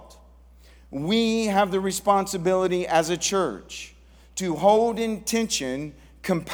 we have the responsibility as a church to hold intention,